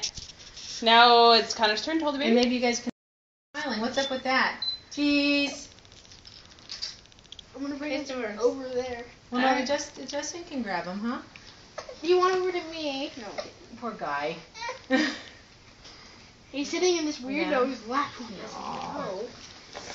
Now it's Connor's turn. Hold the baby. And maybe you guys can. Smiling. What's up with that? Cheese. I'm gonna bring it over there. Well, no, right. just Justin can grab them, huh? You want over to me? No. Poor guy. He's sitting in this weirdo's yeah. lap. Oh.